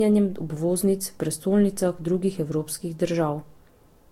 obvoznic v prestolnicah drugih evropskih držav?